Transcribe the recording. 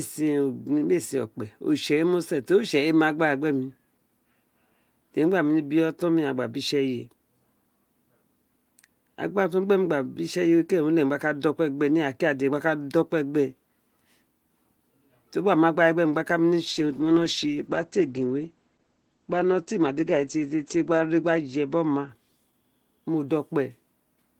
ee sen okpe oritse mo no sen to ri ori tse owun re mi agbara gba mi temi aba bi oton mi ghan gba bi tsi eye we a gbara tr o mu gbe mi gba br tsi eyewe mo ka dokpe gbe mi ira ki ira dede mo ka do kpe gbe to gba mi tse urun tem ka tsi ee we gbe nems teia egin we gba no ti ma diga tie tie tie gba re gba je bi oma du mo dokpe